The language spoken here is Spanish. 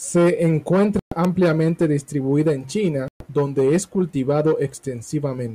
Se encuentra ampliamente distribuida en China, donde es cultivado extensamente.